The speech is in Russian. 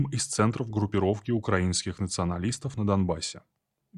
из центров группировки украинских националистов на Донбассе.